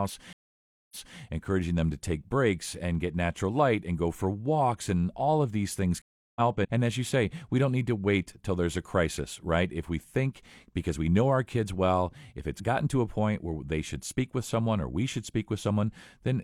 encouraging them to take breaks and get natural light and go for walks, and all of these things help. And as you say, we don't need to wait till there's a crisis, right? If we think, because we know our kids well, if it's gotten to a point where they should speak with someone or we should speak with someone, then